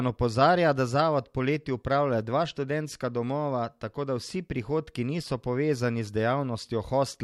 opozarja, da zavod poleti upravlja dva študentska domova, tako da vsi prihodki niso povezani z dejavnostjo hostla